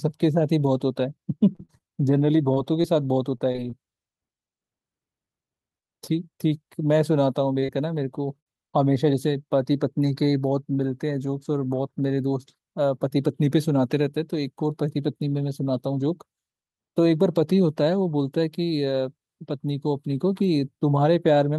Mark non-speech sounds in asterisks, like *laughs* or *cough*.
सबके साथ ही बहुत होता है *laughs* जनरली बहुतों के साथ बहुत होता है ठीक ठीक मैं सुनाता हूँ एक है ना मेरे को हमेशा जैसे पति पत्नी के बहुत मिलते हैं जोक्स और बहुत मेरे दोस्त पति पत्नी पे सुनाते रहते हैं तो एक और पति पत्नी में मैं सुनाता हूँ जोक तो एक बार पति होता है वो बोलता है कि अ, पत्नी को अपनी को कि तुम्हारे प्यार में